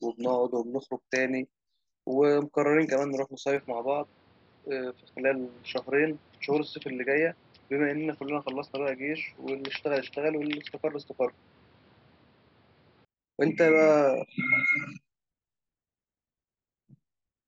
وبنقعد وبنخرج تاني ومقررين كمان نروح نصيف مع بعض آه، في خلال شهرين شهور الصيف اللي جاية بما إننا كلنا خلصنا بقى جيش واللي اشتغل اشتغل واللي استقر استقر وأنت بقى